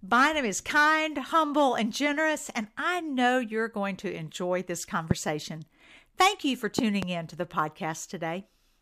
Bynum is kind, humble, and generous, and I know you're going to enjoy this conversation. Thank you for tuning in to the podcast today.